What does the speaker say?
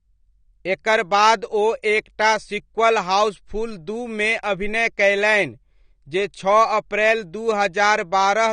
एकर बाद ओ एक टा सीक्वल 'हाउसफुल दू' मे अभिनय कयलनि जे छओ अप्रैल दू हजार बारहकेँ